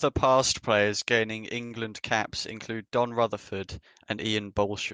past players gaining England caps include Don Rutherford and Iain Balshaw.